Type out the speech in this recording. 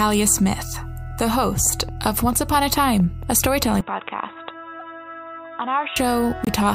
Talia Smith, the host of Once Upon a Time, a storytelling podcast. On our show, we talk